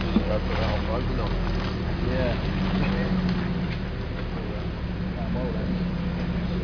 to go for alcohol, you know. Yeah.